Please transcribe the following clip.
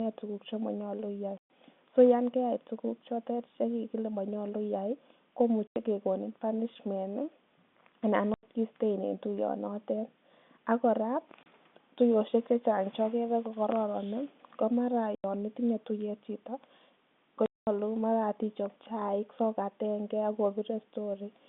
ne tuguk che monyolu iyai. SO yan keyai tuguk chotet che kikile monyolu iyai ko muche kegonin punishment anan kisten en tuiyonotet ak kora tuiyosiek chechang che ogere ko koron ko mara yon itinye tuiyet chito konyolu mara ot ichob chaik sokatenge ak obire story